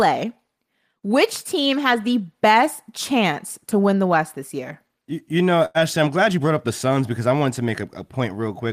LA, which team has the best chance to win the West this year? You, you know, Ashley, I'm glad you brought up the Suns because I wanted to make a, a point real quick.